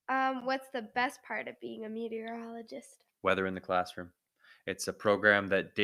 Um, what's the best part of being a meteorologist? Weather in the classroom. It's a program that